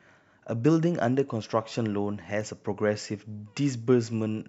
a building under construction loan has a progressive disbursement